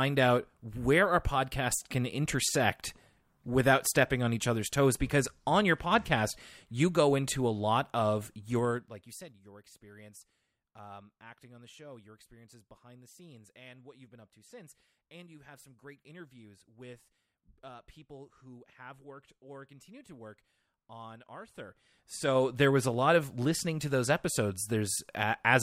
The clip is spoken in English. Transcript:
find out where our podcast can intersect without stepping on each other's toes because on your podcast you go into a lot of your like you said your experience um, acting on the show, your experiences behind the scenes, and what you've been up to since. And you have some great interviews with uh, people who have worked or continue to work on Arthur. So there was a lot of listening to those episodes. There's, uh, as